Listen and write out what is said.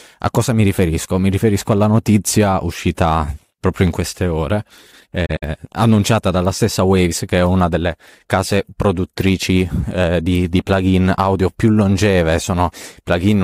A cosa mi riferisco? Mi riferisco alla notizia uscita proprio in queste ore, eh, annunciata dalla stessa Waves, che è una delle case produttrici eh, di, di, plugin audio più longeve, sono plugin